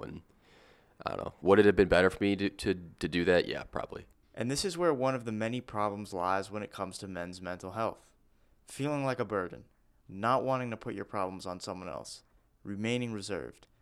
And I don't know. Would it have been better for me to, to, to do that? Yeah, probably. And this is where one of the many problems lies when it comes to men's mental health feeling like a burden, not wanting to put your problems on someone else, remaining reserved.